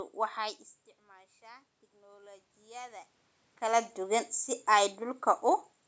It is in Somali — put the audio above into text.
waxay isticmaashaa tignoolajiyada kala duwan si ay dhulka u